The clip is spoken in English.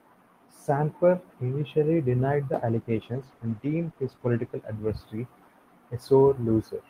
Samper initially denied the allegations and deemed his political adversary a sore loser.